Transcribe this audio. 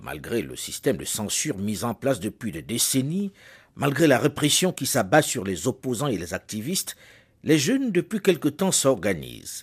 malgré le système de censure mis en place depuis des décennies, malgré la répression qui s'abat sur les opposants et les activistes, les jeunes depuis quelque temps s'organisent.